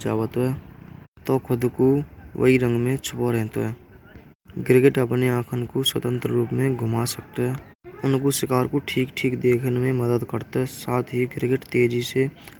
आवत है। तो खुद को वही रंग में चोर होतु है। गिरगिट अपने आपको स्वतंत्र रूप में घुमा सकते हैं। उनको शिकार को ठीक-ठीक देखने में मदद करते हैं। साथ ही गिरगिट तेजी से